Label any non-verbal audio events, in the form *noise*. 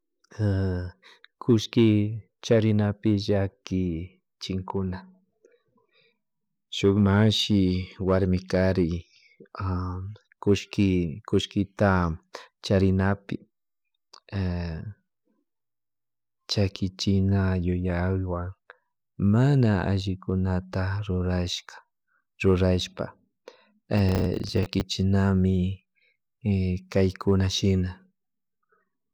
*hesitation* kullki charinapi llaki chinkuna shuk mashi warmi kari *hesitation* kushki kushkita chairnapi *hesitation* chakichina yuyaywan mana allikunata rrurashka rrullashpa *hesitation* llakichinami *hesitation* caykuna shina *hesitation*